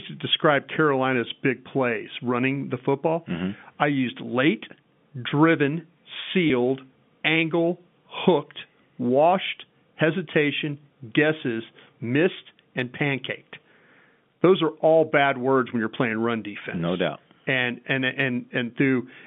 to describe Carolina's big plays, running the football. Mm-hmm. I used late, driven, sealed, angle, hooked, washed, hesitation, guesses, missed, and pancaked. Those are all bad words when you're playing run defense. No doubt and and and and through